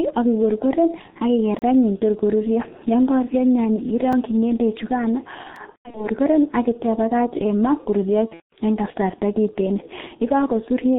aki korkoren akigeer anyun tor koruuryo, yon kakoruuryo nyanyik irongchi ngendek chukan akikorkoren ako tepakach eng maa koruryo eng kasarta kitiin. Ye kakoruuryo